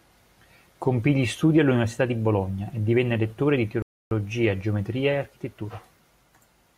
Compì gli studi all'Università di Bologna e divenne lettore di teologia, geometria e architettura.